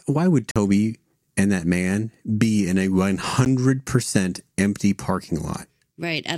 why would Toby and that man be in a 100% empty parking lot? Right, at